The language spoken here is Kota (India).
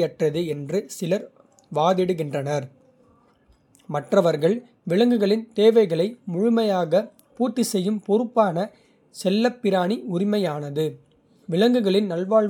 என்று சிலர் வாதிடுகின்றனர், மற்றவர்கள் விலங்குகளின் தேவைகளை முழுமையாக பூர்த்தி செய்யும் பொறுப்பான செல்லப்பிராணி உரிமையானது, விலங்குகளின்